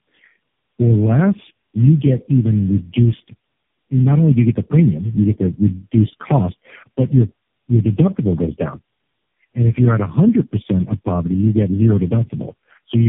or less, you get even reduced. Not only do you get the premium, you get the reduced cost, but your your deductible goes down. And if you're at 100% of poverty, you get zero deductible. So you